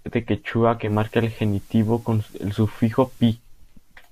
de quechua que marca el genitivo con el sufijo "-pi.